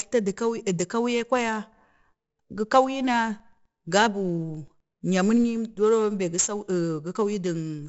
yajiltadik dek kawai kwaya gu kawai na gabun, nyamin ni duno be ke gi, ku koyi du